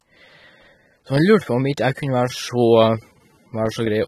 Så han lurte på om ikke jeg kunne være så være så grei